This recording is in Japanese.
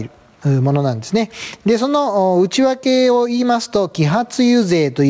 る。ものなんですねでその内訳を言いますと揮発油税とい